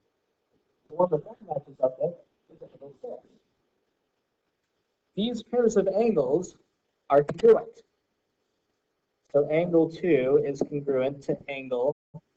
the one that that matches up with is angle 6. These pairs of angles are congruent. So angle 2 is congruent to angle